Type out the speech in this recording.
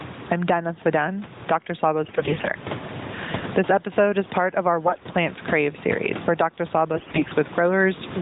I'm Dana Swadan, Dr. Sabeh's producer. This episode is part of our What Plants Crave series, where Dr. Sabeh speaks with growers,